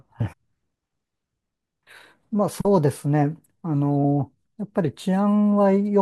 まあそうですね。あの、やっぱり治安は良